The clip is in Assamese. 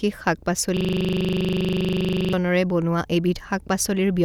শাক পাচলি সংমিশ্ৰণেৰে বনোৱা এবিধ শাক পাচলিৰ